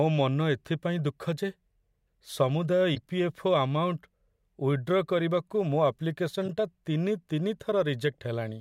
ମନ ଏଥିପାଇଁ ଦୁଃଖ ଯେ ସମୁଦାୟ ଇ.ପି.ଏଫ୍.ଓ. ଅମାଉଣ୍ଟ ୱିଦ୍‌ଡ୍ର କରିବାକୁ ମୋ' ଆପ୍ଲିକେସନଟା ତିନି ତିନି ଥର ରିଜେକ୍ଟ ହେଲାଣି ।